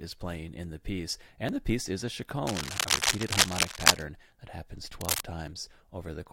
is playing in the piece. And the piece is a chaconne, a repeated harmonic pattern that happens 12 times over the